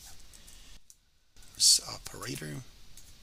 reference operator